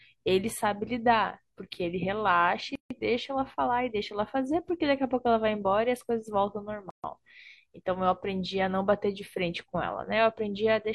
ele sabe lidar, porque ele relaxa e deixa ela falar e deixa ela fazer, porque daqui a pouco ela vai embora e as coisas voltam ao normal. Então eu aprendi a não bater de frente com ela, né? Eu aprendi a